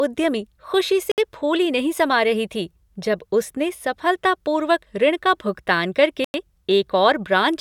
उद्यमी ख़ुशी से फूली नहीं समा रही थी जब उसने सफलतापूर्वक ऋण का भुगतान करके एक और ब्रांच